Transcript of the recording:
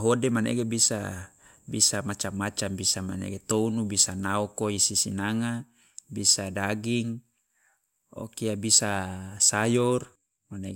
hode manege bisa bisa macam macam bisa mane tounu, bisa naoko i si sinanga, bisa daging o kia bisa sayor, manege